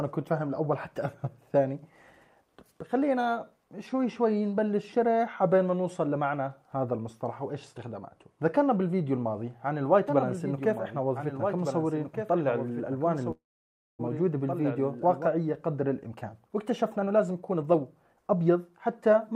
أنا كنت فاهم الأول حتى أفهم الثاني خلينا شوي شوي نبلش شرح عبين ما نوصل لمعنى هذا المصطلح وايش استخداماته ذكرنا بالفيديو الماضي عن الوايت بالانس انه كيف احنا وظيفتنا كمصورين نطلع الالوان اللي موجوده بالفيديو واقعيه قدر الامكان واكتشفنا انه لازم يكون الضوء ابيض حتى ما